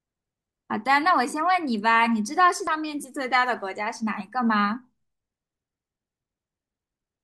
好的，那我先问你吧，你知道世上面积最大的国家是哪一个吗？